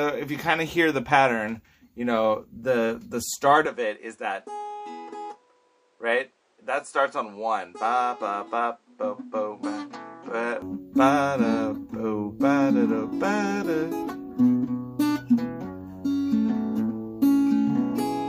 if you kind of hear the pattern, you know, the the start of it is that, right? That starts on one. Ba ba ba ba ba ba ba ba da ba da da ba da.